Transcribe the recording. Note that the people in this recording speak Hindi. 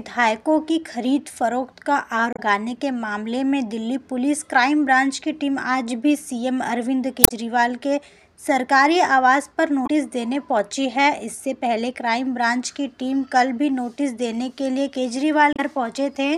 विधायकों की खरीद फरोख्त का आरोप लगाने के मामले में दिल्ली पुलिस क्राइम ब्रांच की टीम आज भी सीएम अरविंद केजरीवाल के सरकारी आवास पर नोटिस देने पहुंची है इससे पहले क्राइम ब्रांच की टीम कल भी नोटिस देने के लिए केजरीवाल घर पहुंचे थे